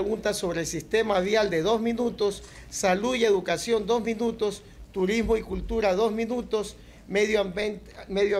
pregunta sobre el sistema vial de dos minutos, salud y educación dos minutos, turismo y cultura dos minutos, medio ambiente,